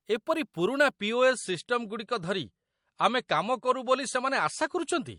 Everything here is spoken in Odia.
ଏପରି ପୁରୁଣା ପି.ଓ.ଏସ୍. ସିଷ୍ଟମଗୁଡ଼ିକ ଧରି ଆମେ କାମ କରୁ ବୋଲି ସେମାନେ ଆଶା କରୁଛନ୍ତି।